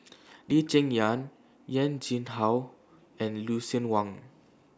Lee Cheng Yan Wen Jinhua and Lucien Wang